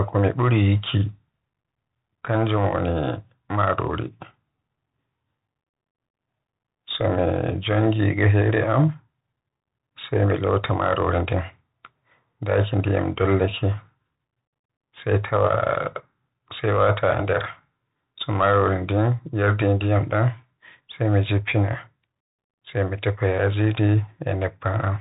ko mi buri yikki kanjum woni marori. So mi jongi gajere am, sai mi lota marori ndin, daki ndiyam dollake, sai wata e nder. So marori ndin yardi ndiyam dan sai mi jiffina, mi tefa yajiri e nebban am.